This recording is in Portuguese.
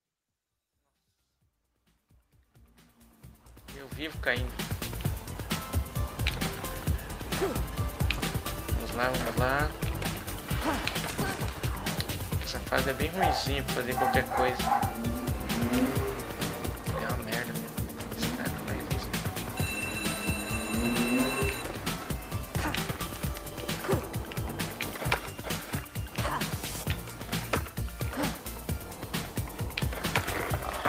Nossa. Eu vivo caindo. Vamos lá, vamos lá. Essa fase é bem ruimzinha pra fazer qualquer coisa. É uma merda. Né? Esse cara não vai